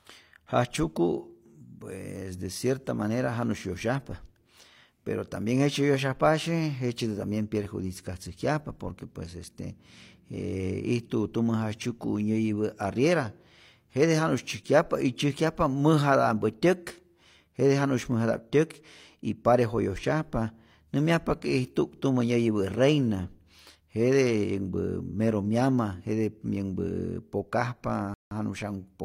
jajtzyuku' ee de ciera manera janusy yosyajpa, pero tambien jejtzye yosyajpasye jejtzyetä tambien pyerjudicatzäjkyajpa, por que pues este jee ijtu tumä jajtzyuku' nyayipä' arriera, jete janusy tzyäjkyajpa y tzyäjkyajpa mäjata'mpä tyäk, jete janu'sy mäjata'p tyäk y parejo yosyajpa, nämyajpa que ijtu'k tumä nyäyipä'i reyna, jete yänhpä mero myama, jete yänhpä pokajpa, janu'sya'nhuk